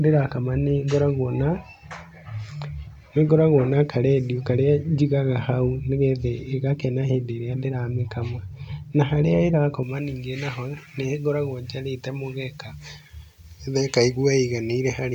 ndĩrakama nĩgoragwo na nĩ ngoragwo na karediũ karĩa njigaga hau nĩgetha ĩgakena hĩndĩ ĩrĩa ndĩramĩkama. Na harĩa ĩrakoma nĩngĩ naho nĩngoragwo njarĩte mũgeka nĩgetha ĩkaigua ĩiganĩire harĩa